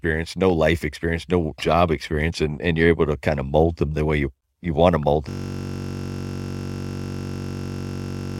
experience, no life experience, no job experience, and and you're able to kind of mold them the way you you want to mold